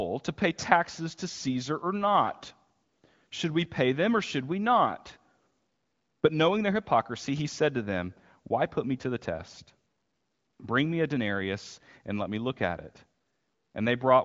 to pay taxes to Caesar or not? Should we pay them or should we not? But knowing their hypocrisy, he said to them, Why put me to the test? Bring me a denarius and let me look at it. And they brought